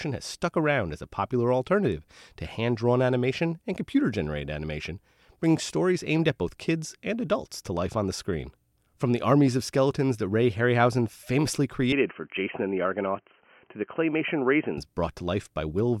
has stuck around as a popular alternative to hand drawn animation and computer generated animation, bringing stories aimed at both kids and adults to life on the screen. From the armies of skeletons that Ray Harryhausen famously created for Jason and the Argonauts, to the claymation raisins brought to life by Will